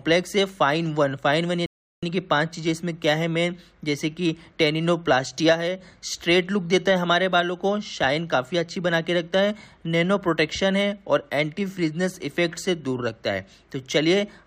complex है fine one fine one यानी कि पाँच चीज़ें इसमें क्या है मेन जैसे कि टेनिनो कंट्रास्ट है स्ट्रेट लुक देता है हमारे बालों को शाइन काफ़ी अच्छी बना के रखता है नैनो प्रोटेक्शन है और एंटी फ्रिजनेस इफेक्ट से दूर रखता है तो चलिए